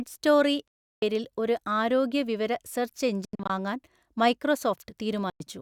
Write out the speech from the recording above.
Medstory പേരിൽ ഒരു ആരോഗ്യ വിവര സെർച്ച് എഞ്ചിൻ വാങ്ങാൻ മൈക്രോസോഫ്റ്റ് തീരുമാനിച്ചു.